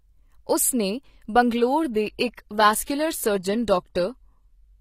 ਉਸ ਨੇ ਬੰਗਲੌਰ ਦੇ ਇੱਕ ਵੈਸਕੁਲਰ ਸਰਜਨ, ਡਾ.